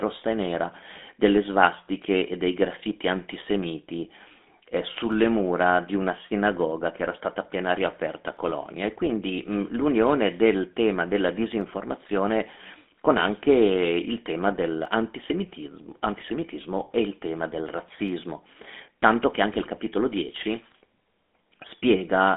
rossa e nera delle svastiche e dei graffiti antisemiti eh, sulle mura di una sinagoga che era stata appena riaperta a Colonia e quindi mh, mm, l'unione del tema della disinformazione con anche il tema dell'antisemitismo antisemitismo e il tema del razzismo, tanto che anche il capitolo 10 spiega,